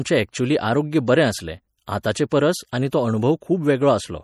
आमचें ऍक्च्युअली आरोग्य बरें आसलें, आतांचेपरस आनी तो अणभव खूब वेगळो आसलो,